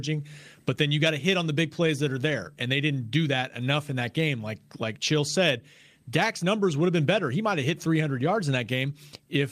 But then you got to hit on the big plays that are there. And they didn't do that enough in that game. Like like Chill said, Dak's numbers would have been better. He might have hit 300 yards in that game if